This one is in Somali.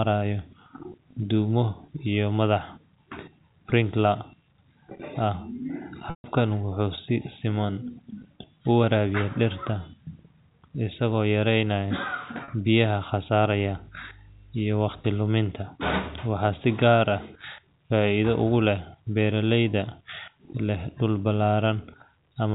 marayo dhuumo iyo madax sprinklers ah. Habkan wuxuu si siman u waraabiyaa dhirta, isagoo yareynaya biyaha khasaaraya iyo waqti luminta. Waxaa si gaar ah faa’iido ugu leh beeraleyda leh dhul ballaaran ama